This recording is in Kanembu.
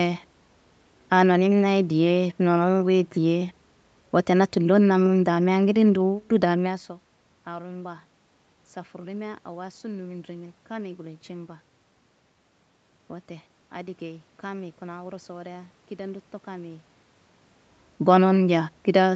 a noniminaye diye, nonumbuye diye. Wote na tullon namum damia ngili ndowuro damiaso aa rumba, safurrima awa sunnumin rumin kammi gulcin baa. Wote adi geyi kammi kuna wuro soria kida ndotto kammi gonun nja kida